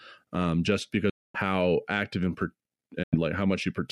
um, just because how active and, per- and like how much you